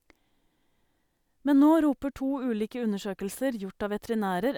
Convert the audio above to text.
Men nå roper to ulike undersøkelser gjort av veterinærer